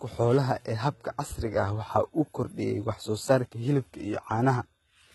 Horumarka xooluhu ee habka casriga ah waxa uu kordhiyey wax soo saarka hilibka iyo caanaha.